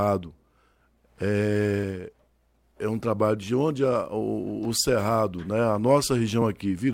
é, é um trabalho de onde a, o, o, Cerrado, né, a nossa região aqui,